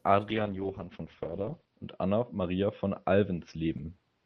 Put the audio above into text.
Adrian Johann von Förder und Anna Maria von Alvensleben.